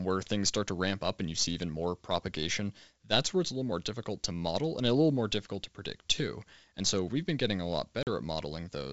where things start to ramp up and you see even more propagation, that's where it's a little more difficult to model and a little more difficult to predict too. And so we've been getting a lot better at modeling those,